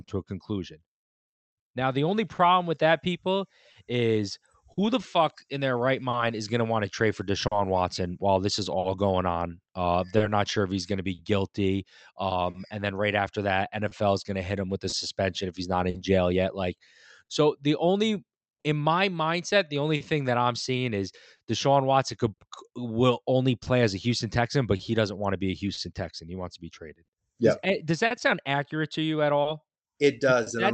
to a conclusion. Now, the only problem with that, people, is who the fuck in their right mind is going to want to trade for Deshaun Watson while this is all going on? Uh, they're not sure if he's going to be guilty. Um, and then right after that, NFL is going to hit him with a suspension if he's not in jail yet. Like, so the only in my mindset, the only thing that I'm seeing is Deshaun Watson could, will only play as a Houston Texan, but he doesn't want to be a Houston Texan. He wants to be traded. Yeah. Does, does that sound accurate to you at all? It does. That,